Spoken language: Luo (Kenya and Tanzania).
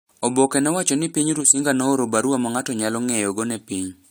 Oboke nowacho ni piny Rusinga nooro barua ma ng’ato nyalo ng’eyogo ne piny.